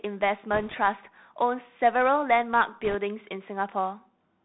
investment trust owns several landmark buildings in Singapore